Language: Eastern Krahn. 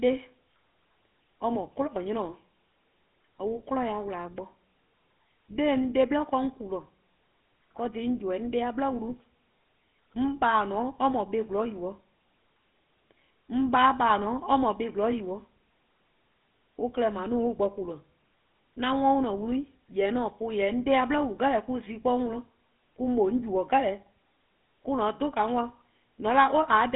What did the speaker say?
'de or :mor 'kwi'nehbo: 'nynor 'o or 'wluh 'kwi'nehbo-a wlaa bo, 'de 'on 'de 'bli 'de 'on :ku-dih, deh :eh kkorn-a dhih 'de 'on ybeh-a 'on 'de-a 'bli wlu-' me 'o. 'On :baa' :dao' or :mor buh+ 'zorn-yu: 'o, 'on :baa'-a :baa' or mor duh+ 'zorn yu 'o, an klehkpeh 'on se 'de on bo ku-dih, 'an 'worn :an-a' wlu-dih jorwor 'an 'worn 'an po-uh, jorwor: 'on 'de-a wlu mo-: :an zi deh 'jeh 'de 'on 'worn, mo-: 'on yubo: deh 'jeh, mo-: :mor :on 'dhu 'on 'worn :on 'de 'o :ka deh :daa eh